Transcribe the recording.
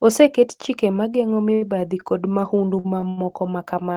Oseket chike ma geng'o mibadhi kod mahundu mamoko ma kamago.